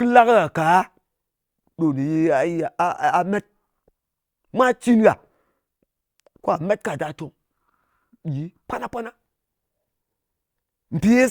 la kɨ gha, ɗo ne ye a a met. Mwa cin gha, kwa met ka da tong gyi pwana-pwana. Mpì ye